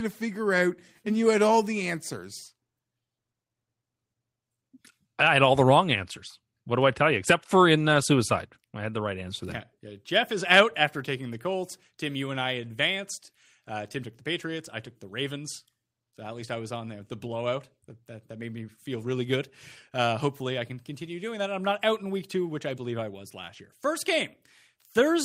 to figure out, and you had all the answers. I had all the wrong answers. What do I tell you? Except for in uh, suicide, I had the right answer there. Yeah. Jeff is out after taking the Colts. Tim, you and I advanced. Uh, Tim took the Patriots. I took the Ravens. So at least I was on there. The blowout that, that, that made me feel really good. Uh, hopefully, I can continue doing that. I'm not out in week two, which I believe I was last year. First game,